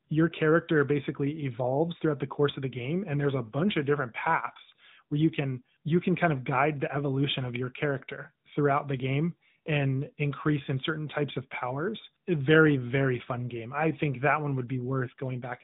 your character basically evolves throughout the course of the game and there's a bunch of different paths where you can you can kind of guide the evolution of your character throughout the game and increase in certain types of powers. A very, very fun game. I think that one would be worth going back